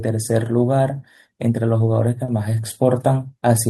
tercer lugar entre los jugadores que más exportan hacia